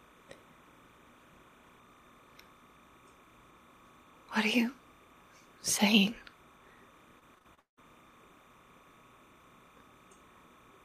What are you saying?